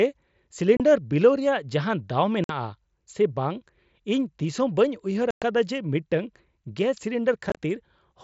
Cylinder ᱵᱤᱞᱟᱹᱣ ᱨᱮᱭᱟᱜ ᱡᱟᱦᱟᱱ ᱫᱟᱣ ᱢᱮᱱᱟᱜᱼᱟ ᱥᱮ ᱵᱟᱝ ᱾ ᱤᱧ ᱛᱤᱥᱦᱚᱸ ᱵᱟᱹᱧ ᱩᱭᱦᱟᱹᱨ ᱟᱠᱟᱫᱟ ᱡᱮ ᱢᱤᱫᱴᱟᱝ ᱜᱮᱥ ᱥᱤᱞᱤᱱᱰᱟᱨ ᱠᱷᱟᱹᱛᱤᱨ